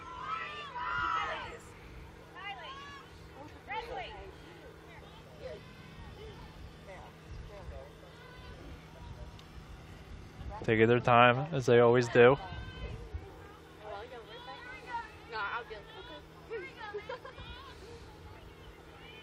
Taking their time, as they always do.